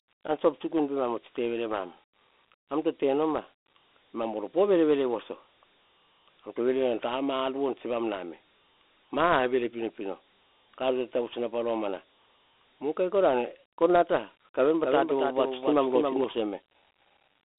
Yian tsa op tsuk nom penam, te veremam, mam to te no ma, emam voro vere vere voso. Mar von tse mam tse mam name, va vere vere pino pino ka ar ta tavuts na pa romana. Mukai ko rane ko nata, ka ven po ta te po va vatsuts, nemam rotsin vo suem me.